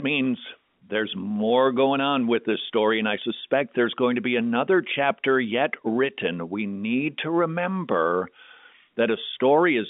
means there's more going on with this story, and I suspect there's going to be another chapter yet written. We need to remember that a story is